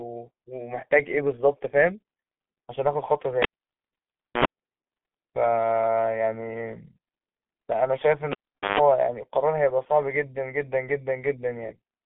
و... ومحتاج إيه بالظبط فاهم عشان آخد خطوة زي فا يعني لا انا شايف ان الموضوع يعني القرار هيبقى صعب جدا جدا جدا جدا يعني